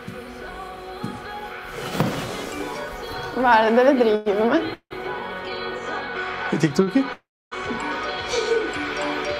Hva er det dere driver med? Vi TikToker.